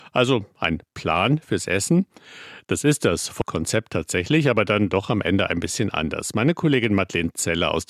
Also ein Plan fürs Essen. Das ist das FODMAP-Konzept tatsächlich, aber dann doch am Ende ein bisschen anders. Meine Kollegin Madeleine Zeller aus